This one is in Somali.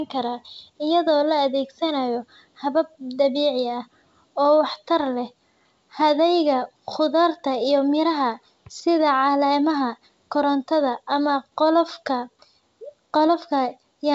karaa iyadoo la adeegsanayo habab dabiici ah oo waxtar leh. Hadhaaga khudaarta iyo miraha, sida caleemaha karootada ama qolofka